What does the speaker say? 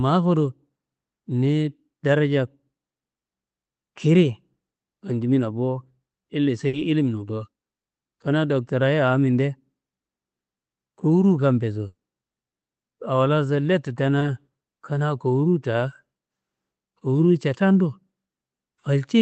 Ma fudu niyi daraja kiri fandimina bo, ille seyi ilimin ko, kanaa doktorayi awo mindea kowuruwu kammbeso awolaso letu tenea, kanaa kowuru catandu falceinaye